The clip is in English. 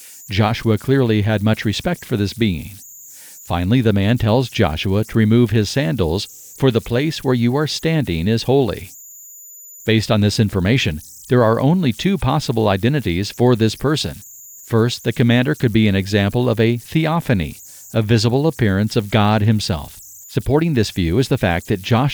Joshua clearly had much respect for this being. Finally, the man tells Joshua to remove his sandals, for the place where you are standing is holy. Based on this information, there are only two possible identities for this person First, the commander could be an example of a theophany, a visible appearance of God Himself. Supporting this view is the fact that Joshua